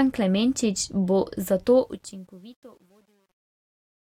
Klemenčič bo zato učinkovito vodil resor,